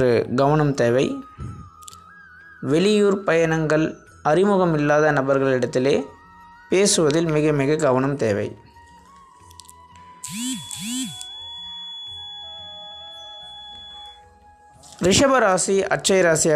கவனம் தேவை வெளியூர் பயணங்கள் அறிமுகம் இல்லாத நபர்களிடத்திலே பேசுவதில் மிக மிக கவனம் தேவை ரிஷபராசி அச்சை ராசியாக